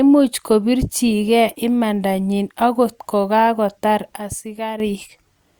maimuch kopir chi ge imanda nyi angot kokotaret askarik